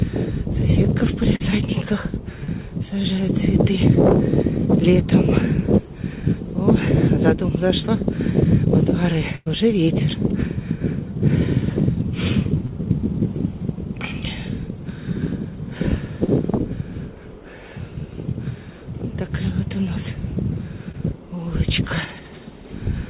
полисадниках сажают цветы летом. О, а за дом зашла Вот дворы, уже ветер. такая вот у нас улочка.